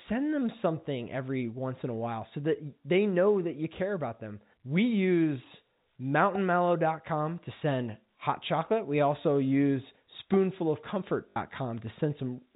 send them something every once in a while so that they know that you care about them. We use mountainmallow.com to send hot chocolate. We also use spoonfulofcomfort.com to send some